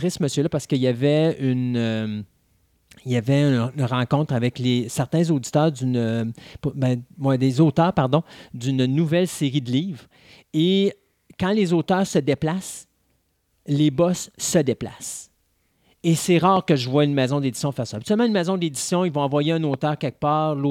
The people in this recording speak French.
ce monsieur-là parce qu'il y avait une. Euh, il y avait une, rencontre avec les, certains auditeurs d'une. Euh, ben, des auteurs, pardon, d'une nouvelle série de livres. Et quand les auteurs se déplacent, les boss se déplacent. Et c'est rare que je vois une maison d'édition faire ça. Habituellement, une maison d'édition, ils vont envoyer un auteur quelque part,